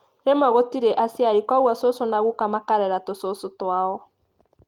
Rĩmwe gũtirĩ aciari koguo cũcũ na guka makarera tucũcũ twao.